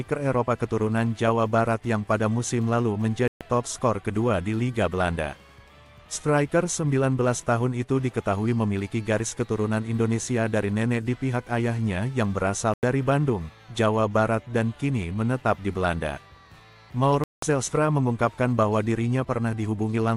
Eropa keturunan Jawa Barat yang pada musim lalu menjadi top skor kedua di Liga Belanda. Striker 19 tahun itu diketahui memiliki garis keturunan Indonesia dari nenek di pihak ayahnya yang berasal dari Bandung, Jawa Barat dan kini menetap di Belanda. Mauro Zelstra mengungkapkan bahwa dirinya pernah dihubungi